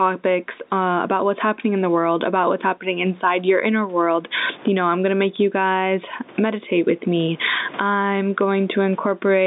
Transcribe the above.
topics uh, about what's happening in the world, about what's happening inside your inner world. You know, I'm going to make you guys meditate with me. I'm going to incorporate,